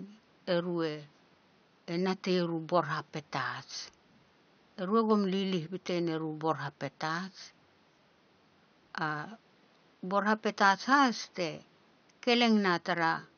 eru e natei er u bor ni Petats. E ru e gum lilih bitan e ru bor ha Petats. Bor ha Petats has te keleng na turu